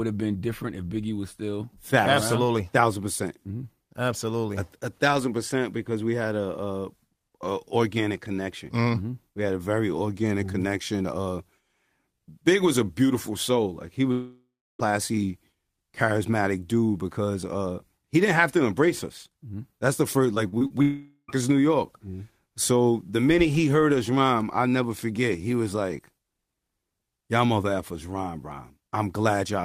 have been different if Biggie was still Fact. absolutely thousand percent, mm-hmm. absolutely a, a, thousand percent because we had a, a, a organic connection. Mm-hmm. We had a very organic mm-hmm. connection. Uh, Big was a beautiful soul. Like he was classy, charismatic dude because uh, he didn't have to embrace us. Mm-hmm. That's the first. Like we we Yonkers, New York. Mm-hmm. So the minute he heard us rhyme, I'll never forget. He was like, "Y'all mother was rhyme, rhyme. I'm glad y'all